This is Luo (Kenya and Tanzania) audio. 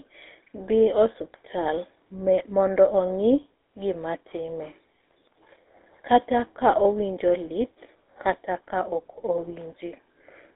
dhi osuptal mondo ong'i gimatime. Kata ka owinjo lit, kata ka ok owinji,